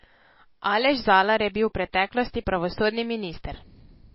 Aleš Zalar je bil v preteklosti pravosodni minister.